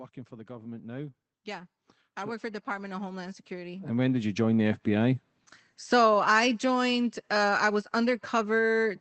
working for the government now? Yeah. I work for Department of Homeland Security. And when did you join the FBI? So I joined, uh, I was undercover